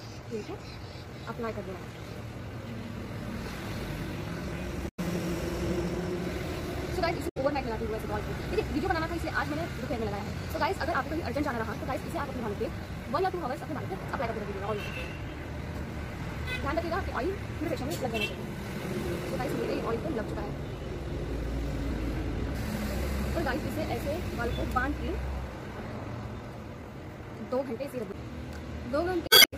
ठीक है अप्लाई कर देना गाइस ओवर नाइट लगाती हुआ बॉल ठीक है वीडियो बनाना था इसे आज मैंने दोपहर में लगाया है तो गाइस अगर आपको कहीं अर्जेंट जाना रहा तो गाइस इसे आप अपने वहाँ पे वन या टू हावर्स अपने वहाँ पे अप्लाई करके दीजिएगा ऑयल ध्यान रखिएगा कि ऑयल पूरे सेक्शन में लग जाना चाहिए तो गाइस मेरे ऑयल तो लग चुका है तो गाइस इसे ऐसे बाल को बांध के दो घंटे इसे रख दो घंटे गाइस